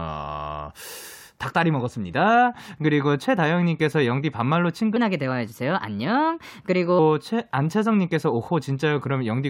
어 닭다리 먹었습니다. 그리고 최다영님께서 영디 반말로 친근하게 대화해주세요. 안녕. 그리고 최, 안채성님께서 오호 진짜요? 그럼 영디